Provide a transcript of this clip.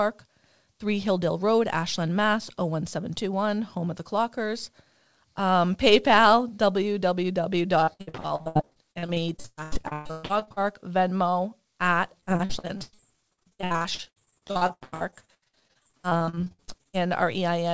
Park, 3 Hilldale Road, Ashland, Mass. 01721, home of the clockers. Um, PayPal, www.paypal.me slash Ashland Dog Park. Venmo at Ashland dash Dog Park. Um, and our EIN